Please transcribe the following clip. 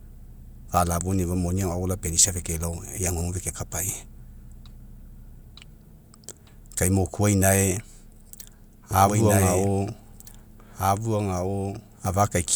fala'afouaini'i moni agao lapeni'i, isa fekelao, ei aguagu fekekapai. Kai mokuai, inae afu agao, afa akaikia,